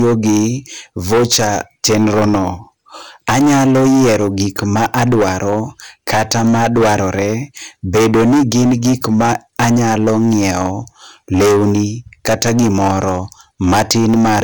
gi voucher chenro no. Anyalo yiero gik ma adwaro, kata madwarore bedo ni gin gik ma anyalo ng'iewo lewni kata gimoro matin mar